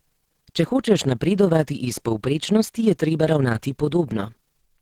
Če hočeš napredovati iz povprečnosti, je treba ravnati podobno.